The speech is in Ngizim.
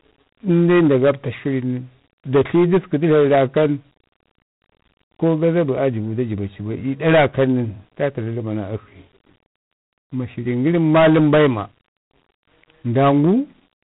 əndai nda gapta shirin nən da tli dəsku da dlamu raakan ko gazabi aa dəmu da jibo ci bai, ii ɗo raakan nən taataru nəma naa akshi. Mashirin gərin maalum aima, ndangu